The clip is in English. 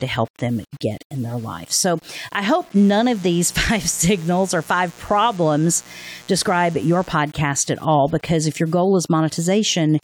to help them get in their life. So I hope none of these five signals or five problems describe your podcast at all, because if your goal is monetization,